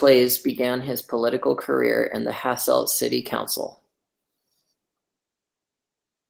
Claes began his political career in the Hasselt city council.